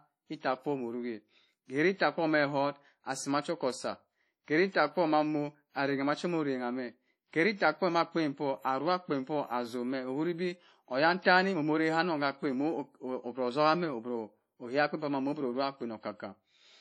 ita kwo muru-eh hereh ita kwo meh iehor asima cho-ku usah keri ita kwo mma arenghe ma cho mo orengha meh keri ita kwo mah akpen poh arugha akpen poh asumme ukuribi oyantani moh moh aharem ka akpen moh otogha osoha meh oboro oyan kpen pah meh muburu uruk akpen okoka